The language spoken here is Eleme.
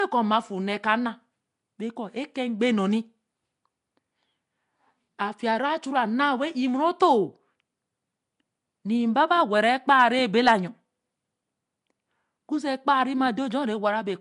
ko ma fu nee e-ka na wen ko e ke ape nño ni, a fiya a fhe re a na wen inn moru otoh, re ba bawara ekpa ãr rebela yo, ekuse ekpa re ma de ojon, rkpa